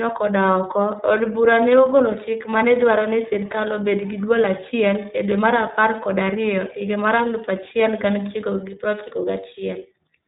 koda oko, od bura ne ogolo chik ma ne dwaro ni sirkal obed gi duol achiel e dwe mar apar kod ariyo higa 1991.